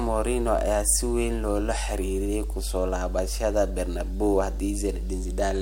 Mourinho ayaa si weyn loola xiriirinayaa ku soo laabashada Bernabeu hadii Zidane